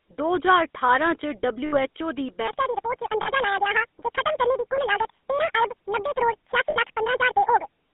दो ज्हार ठारां च डब्ल्यू.ऐच्च.ओ. दी बैठकै दी रिपोर्ट च अंदाजा लाया गेआ हा जे खतम करने दी कुल लागत तेरां अरब नब्बे करोड़ छेआसी लक्ख पंदरां ज्हार रपेऽ होग।